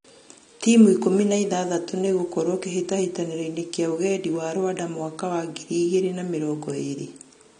Timu ikũmi na ithathatũ nĩigũkorwo kĩhĩtahĩtanoinĩ kia Ũgendi wa Rwanda mwaka wa ngiri igĩrĩ na mĩrongo ĩrĩ.